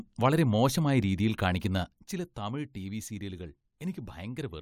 വളരെ മോശമായ രീതിയിൽ കാണിക്കുന്ന ചില തമിഴ് ടിവി സീരിയലുകൾ എനിക്ക് ഭയങ്കര